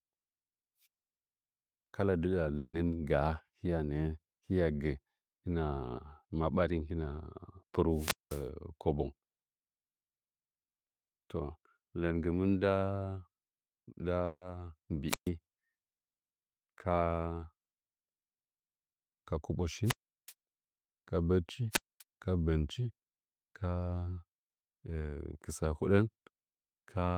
nɚɚ hiya ge ma barin kin a pɨru kobon to lɚngɨ mɨn dan nda mbi ka kɨbo shin ka gbɚɗchi ka bɚnchi ka kɨtsa hoɗɚn ka